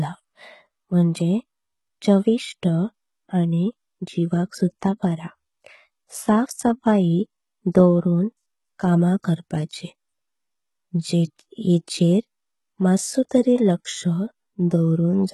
म्हंजे चविसठ आणी। जीवाक बरा साफ सफाई दोव्रुन कामा करपाचे। येचेर मासो तरी लक्ष दॉव्रुंक